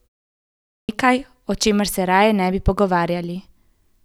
Nekaj, o čemer se raje ne bi pogovarjali.